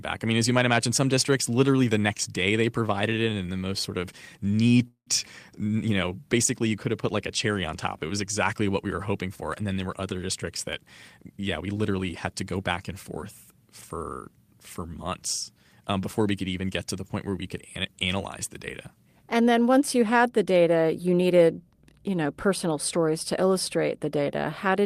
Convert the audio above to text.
back. I mean, as you might imagine, some districts literally the next day they provided it in the most sort of neat, you know, basically you could have put like a cherry on top. It was exactly what we were hoping for. And then there were other districts that, yeah, we literally had to go back and forth for for months um, before we could even get to the point where we could an- analyze the data. And then once you had the data, you needed, you know, personal stories to illustrate the data. How